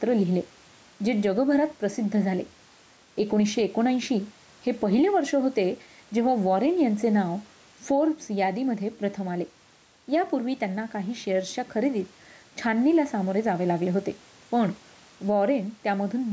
लिहिले जे जगभरात प्रसिद्ध झाले एकोणीसशे एकोणऐंशी हे पहिले वर्ष होते जेव्हा वॉरेन यांचे नाव फोर्ब्स यादीमध्ये प्रथम आले यापूर्वी त्यांना काही शेअर्सच्या खरेदीत छाननीला सामोरे जावे लागले होते पण वॉरेन त्यामधून